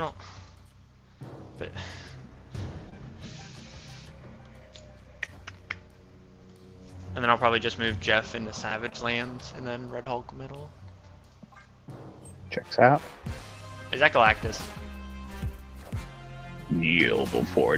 don't. But. And then I'll probably just move Jeff into Savage Lands and then Red Hulk middle. Checks out. Is that Galactus? Kneel before